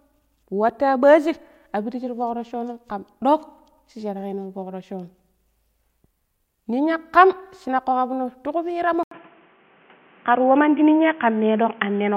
wataa ɓaji a pirji ra fukrocoo nom kam duk shee chergeno to fukrocoo no ninya kam shee nako kabno ti kupiranmo kar wa mandi ninya kan medon an meni